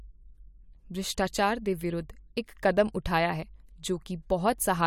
ਭ੍ਰਿਸ਼ਟਾਚਾਰ ਦੇ ਵਿਰੁੱਧ ਇੱਕ ਕਦਮ ਉਠਾਇਆ ਹੈ ਜੋ ਕੀ ਬਹੁਤ